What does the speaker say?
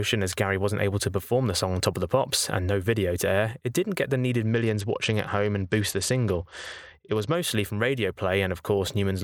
promotion as Gary wasn't able to perform the song on Top of the Pops and no video to air, it didn't get the needed millions watching at home and boost the single. It was mostly from radio play and, of course, Numan's